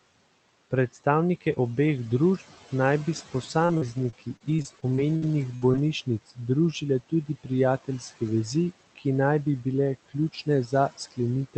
Predstavnike obeh družb naj bi s posamezniki iz omenjenih bolnišnic družile tudi prijateljske vezi, ki naj bi bile ključne za sklenitev